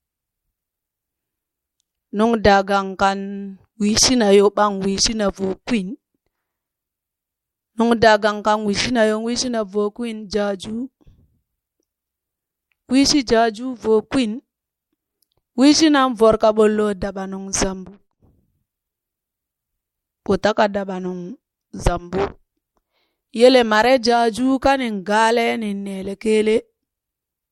Nungdaagang kan wiishina yo ɓan wiishina voo kwin, nungdaagang kan wiishina yo ɓan wiishina voo kwinn Jaajuu. Wiishi jaajuu vo kwin, wiishina voro ka ɓolloo daɓanung zambuk. Ɓo ta ka daɓanung zambuk, yele mare Jaajuu kanin galee nin neele keele,